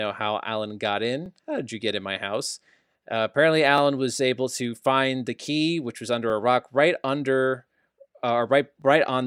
know how Alan got in. How did you get in my house? Uh, apparently, Alan was able to find the key, which was under a rock right under uh, right right on